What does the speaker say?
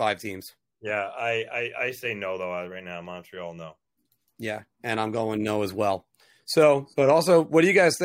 five teams. Yeah, I, I I say no though right now. Montreal no. Yeah, and I'm going no as well. So, but also, what do you guys